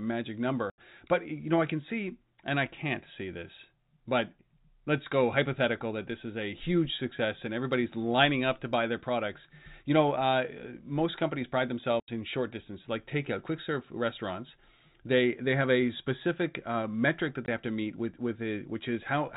magic number. But you know I can see and I can't see this, but let's go hypothetical that this is a huge success and everybody's lining up to buy their products. You know, uh, most companies pride themselves in short distance, like takeout, quick serve restaurants they they have a specific uh, metric that they have to meet with with it, which is how